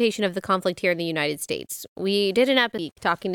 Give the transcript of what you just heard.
of the conflict here in the United States. We did an episode week talking